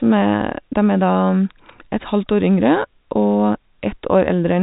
som er Dem er da et halvt år yngre og ett år eldre